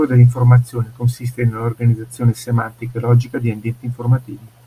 dell'informazione consiste nell'organizzazione semantica e logica di ambienti informativi.